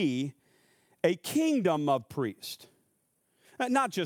me a kingdom of priests uh, not just